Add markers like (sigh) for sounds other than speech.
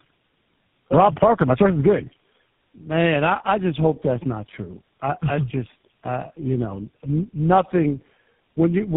Uh, Rob Parker, my source is good. Man, I, I just hope that's not true. I, I (laughs) just, uh, you know, n- nothing. When you